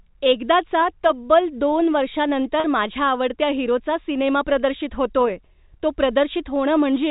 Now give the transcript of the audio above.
एकदाचा तब्बल दोन वर्षानंतर माझ्या आवडत्या हिरोचा सिनेमा प्रदर्शित होतोय, तो प्रदर्शित होणं म्हणजे